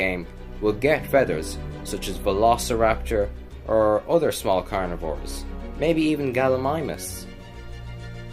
game will get feathers, such as Velociraptor or other small carnivores, maybe even Gallimimus.